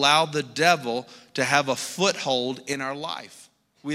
allow the devil to have a foothold in our life. We